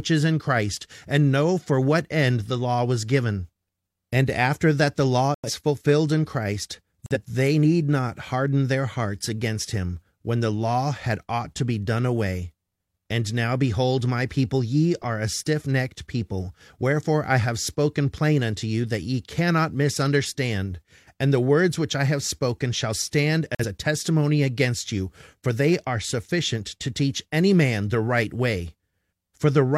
which is in Christ, and know for what end the law was given. And after that the law is fulfilled in Christ, that they need not harden their hearts against him, when the law had ought to be done away. And now behold, my people, ye are a stiff necked people. Wherefore I have spoken plain unto you, that ye cannot misunderstand. And the words which I have spoken shall stand a testimony against you, for they are sufficient to teach any man the right way. For the